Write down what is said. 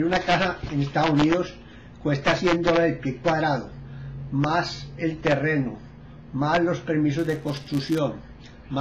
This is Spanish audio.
una casa en Estados Unidos cuesta 100 dólares el pie cuadrado, más el terreno, más los permisos de construcción,